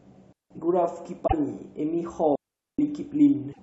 Gaurav Kripalani Amy Khor Lee Kip Lin